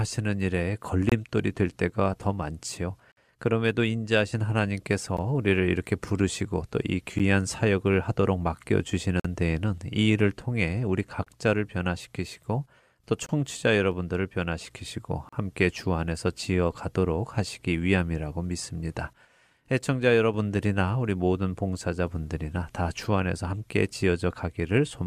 하시는 일에 걸림돌이 될 때가 더 많지요. 그럼에도 인자하신 하나님께서 우리를 이렇게 부르시고 또 이 귀한 사역을 하도록 맡겨주시는 데에는 이 일을 통해 우리 각자를 변화시키시고 또 청취자 여러분들을 변화시키시고 함께 주 안에서 지어가도록 하시기 위함이라고 믿습니다. 애청자 여러분들이나 우리 모든 봉사자분들이나 다 주 안에서 함께 지어져 가기를